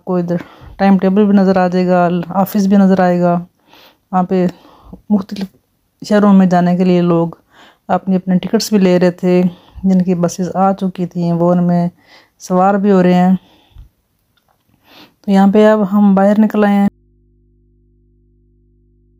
आपको इधर time table भी नज़र आ जाएगा ऑफिस भी नज़र आएगा वहाँ पे मुख्तलिफ़ शहरों में जाने के लिए लोग अपनी अपने टिकट्स भी ले रहे थे जिनकी बसेस आ चुकी थी वो उनमें सवार भी हो रहे हैं तो यहाँ पे अब हम बाहर निकल आए हैं